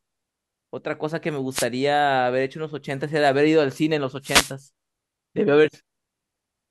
Otra cosa que me gustaría haber hecho en los ochentas era haber ido al cine en los ochentas. Debió haber